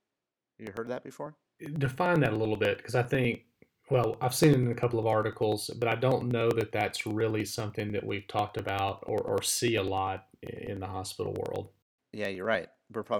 You heard that before? Define that a little bit because I think, well, I've seen it in a couple of articles, but I don't know that that's really something that we've talked about or, or see a lot in the hospital world. Yeah, you're right we're probably